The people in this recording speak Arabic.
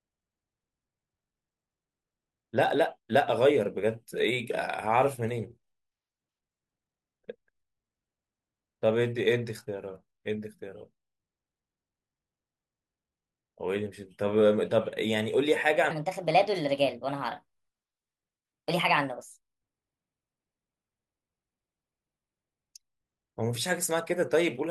لا لا لا غير بجد ايه هعرف منين طب ادي ادي اختيارات ادي اختيارات هو ايه اللي مش طب طب يعني قول لي حاجة عن منتخب بلاده للرجال وانا هعرف قول لي حاجة عنه بس هو مفيش حاجة اسمها كده طيب قول